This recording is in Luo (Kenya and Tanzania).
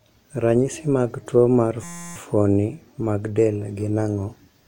Ranyisi mag tuo mar fuoni mag del gin ang'o?